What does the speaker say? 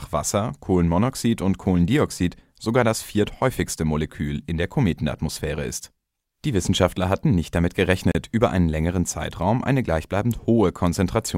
Wasser, Kohlenmonoxid und Kohlendioxid sogar das vierthäufigste Molekül in der Kometenatmosphäre ist die Wissenschaftler hatten nicht damit gerechnet, über einen längeren Zeitraum eine gleichbleibend hohe Konzentration